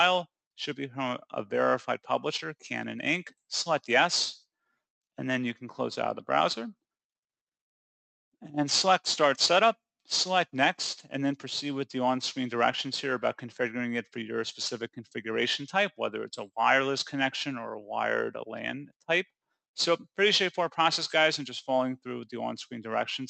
file. Should be from a verified publisher, Canon Inc. Select yes, and then you can close out of the browser and select Start Setup, select Next, and then proceed with the on-screen directions here about configuring it for your specific configuration type, whether it's a wireless connection or a wired LAN type. So pretty straightforward process, guys. I'm just following through the on-screen directions